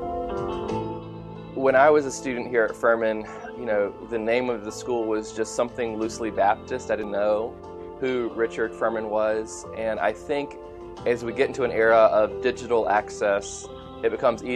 When I was a student here at Furman, you know, the name of the school was just something loosely Baptist. I didn't know who Richard Furman was. And I think as we get into an era of digital access, it becomes